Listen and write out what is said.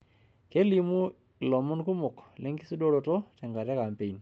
Kelimu lomon kumok lenkisudoroto tenkata e kampeen.